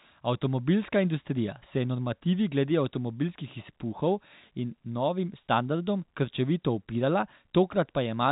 Avtomobilska industrija se je normativi glede avtomobilskih izpuhov in novim standardom krčevito upirala, tokrat pa je